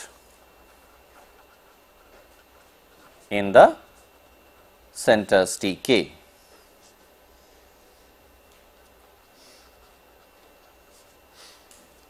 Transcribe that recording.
in the centers T k.